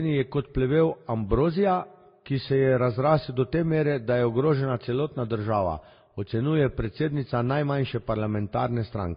je kot plevel ambrozija, ki se je razrasel do te mere, da je ogrožena celotna država, ocenjuje predsednica najmanjše parlamentarne stranke.